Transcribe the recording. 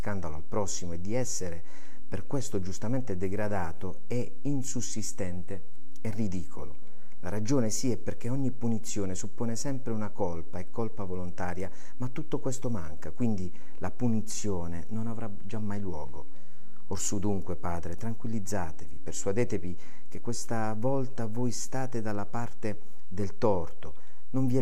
scandalo al prossimo e di essere per questo giustamente degradato è insussistente e ridicolo. La ragione sì è perché ogni punizione suppone sempre una colpa e colpa volontaria, ma tutto questo manca, quindi la punizione non avrà mai luogo. Orsù dunque, padre, tranquillizzatevi, persuadetevi che questa volta voi state dalla parte del torto. Non vi è